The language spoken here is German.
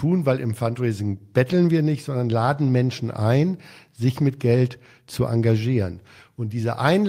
tun, weil im Fundraising betteln wir nicht, sondern laden Menschen ein, sich mit Geld zu engagieren. Und diese